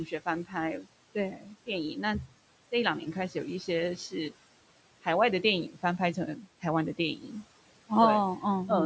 学翻拍，对电影。那这一两年开始有一些是海外的电影翻拍成台湾的电影。哦嗯嗯，